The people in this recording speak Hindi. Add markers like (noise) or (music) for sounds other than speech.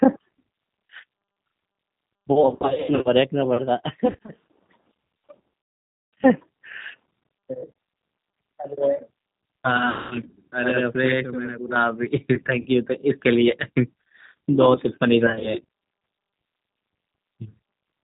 वो अफवाह एक नंबर एक नंबर था अरे हाँ अरे फ्रेश हूँ मैं पूरा अभी (laughs) थैंक यू तो इसके लिए (laughs) दो टिप्पणी रही है